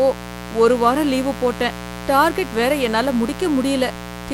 ஒரு வாரம் லீவு போட்டேன் டார்கெட் வேற என்னால முடிக்க முடியல,